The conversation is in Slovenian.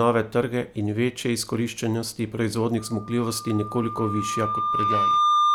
nove trge in večje izkoriščenosti proizvodnih zmogljivosti nekoliko višja kot predlani.